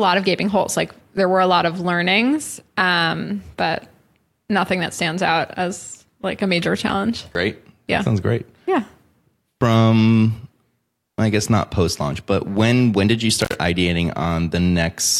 lot of gaping holes. Like there were a lot of learnings, um, but nothing that stands out as like a major challenge. Great. Yeah. Sounds great from I guess not post launch, but when when did you start ideating on the next